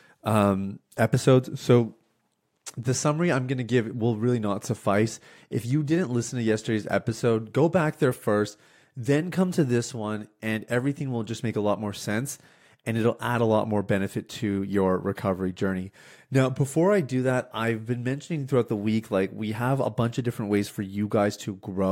um, episodes, so the summary I'm going to give will really not suffice. If you didn't listen to yesterday's episode, go back there first, then come to this one, and everything will just make a lot more sense and it'll add a lot more benefit to your recovery journey. Now, before I do that, I've been mentioning throughout the week like we have a bunch of different ways for you guys to grow